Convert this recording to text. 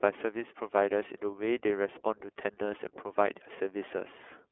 by service providers in the way they respond to tenders and provide their services